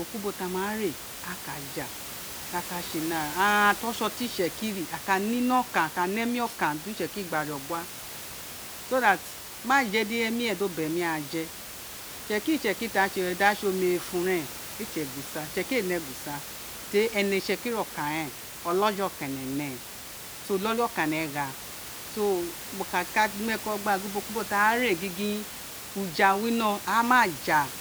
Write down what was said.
ki ubo ti wo ma ré a ka ja di aghan ka sé ni ara aghan ti osé ọtọn isẹkiri aka nẹ ino ka aka ne emi okan di itsekiri gba némi ré ọgua so that ma jẹdi ẹmi muren do be mi ghan je itsekiri itsekiri ti ghan wé di aghan sé oméré ifun re e sé egusa itsekiri éè ne egusa teri ene itsekiri okan ren olaaja okan ene ne so inoli okan owun éne tha so ká kà mu eko gbe aghana gin ubo kí ubo ti aghan ma ré gingin ija wino ama ja